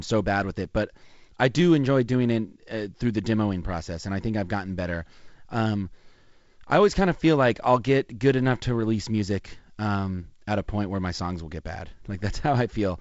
so bad with it, but I do enjoy doing it uh, through the demoing process, and I think I've gotten better. Um, I always kind of feel like I'll get good enough to release music um, at a point where my songs will get bad. Like that's how I feel.